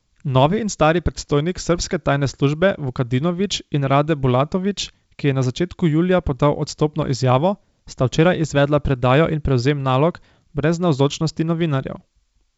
Novi in stari predstojnik srbske tajne službe Vukadinović in Rade Bulatović, ki je na začetku julija podal odstopno izjavo, sta včeraj izvedla predajo in prevzem nalog brez navzočnosti novinarjev.